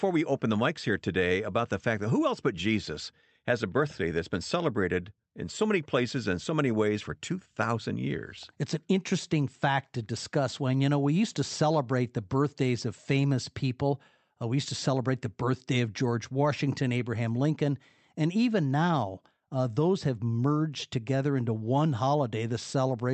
we opened the mics here today about the fact that who else but Jesus has a birthday that's been celebrated in so many places and so many ways for 2,000 years. It's an interesting fact to discuss when, you know, we used to celebrate the birthdays of famous people. Uh, we used to celebrate the birthday of George Washington, Abraham Lincoln, and even now, uh, those have merged together into one holiday, the celebration